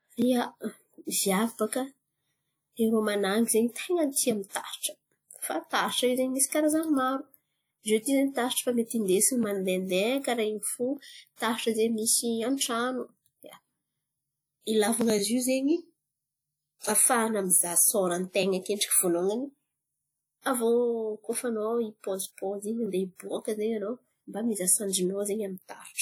Ia, viavy bôka irô man̈angy zen̈y ten̈a tia mitaratra fa taratra io zen̈y misy karazan̈y maro. Zio ty zen̈y ny taratra efa mety indesina mandehandeha karà in̈y fo taratra zen̈y misy an-tran̈o ia. Ilavan̈a zio zen̈y ahafahana mizaha sôran-ten̈a akendriky voalohany. Avô koa fa an̈ao ipôzipôzy in̈y ndeha hibôka zen̈y an̈ao mba mizaha sanjin̈ao zen̈y amin'ny taratra.